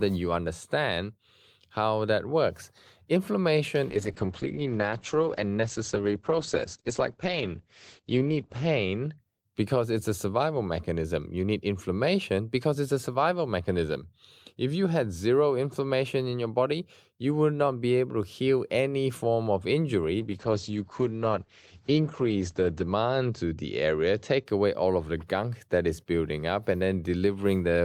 that you understand how that works. Inflammation is a completely natural and necessary process. It's like pain. You need pain because it's a survival mechanism. You need inflammation because it's a survival mechanism. If you had zero inflammation in your body, you would not be able to heal any form of injury because you could not increase the demand to the area, take away all of the gunk that is building up, and then delivering the